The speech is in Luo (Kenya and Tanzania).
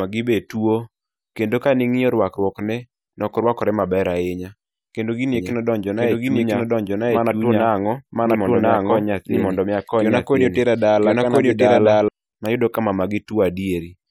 mamagi be two kendo ka ning; io rwakruok ne nokorwakre maber ahinya kendi gini eki nodonjo na e chunya ma na two nang'o ni mondo mi akony nyathini kendo nakone ni otera dala, kanadhi dala nayudo ka mama gi two adieri